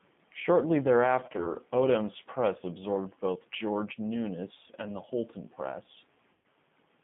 Shortly thereafter, Odhams Press absorbed both George Newnes and the Hulton Press.